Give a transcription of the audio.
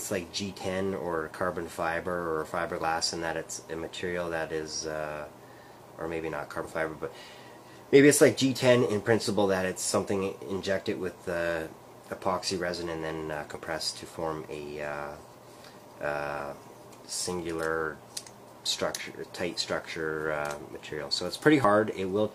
it's like G10 or carbon fiber or fiberglass and that it's a material that is uh, or maybe not carbon fiber, but maybe it's like G10 in principle that it's something injected with uh, epoxy resin and then uh, compressed to form a uh, uh singular structure, tight structure uh, material. So it's pretty hard. It will